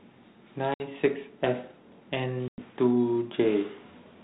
nine six F N two J